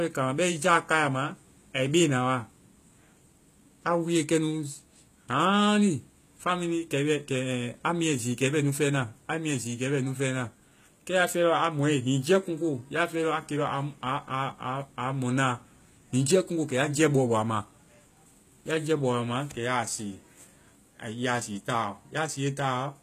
be ka a ma. Bɛma i ja a kae a ma. Ai be na wa. A wiye kɛnu haaŋli, five minutes kɛ i bɛ ɛŋ, eŋ. A miiɛ zii kɛ i bɛ nu fɛna. A miiɛ zii kɛ i bɛ nu fɛna. Kɛ ya fɛe lɔ a mɔŋe, hiŋi jiiɛ kuŋko, ya fɛe lɔ a kie a mɔŋ na, hiŋi jiiɛ kuŋko, kɛ ya jiiɛ bɔ a ma. Ya jiiɛ bɔ a ma, kɛ ya sii. I ya sii taɔ. Ya siie taɔ,